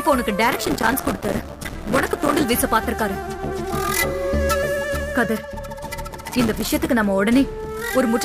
இப்போ உனக்கு direction chance கொடுத்து உனக்கு தூண்டல் வீச பார்த்திருக்காரு கதர் இந்த விஷயத்துக்கு நம்ம உடனே ஒரு